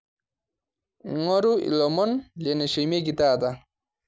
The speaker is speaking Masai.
ng'oru ilomon leneshumieki etaata